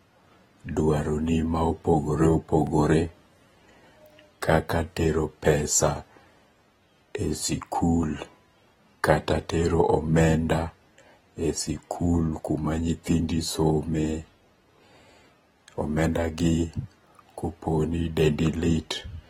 dwaroni ma opogore opogore kaka tero pesa e sikul kata tero omenda e sikul kuma nyithindi somie, omendagi ka poni dendi lit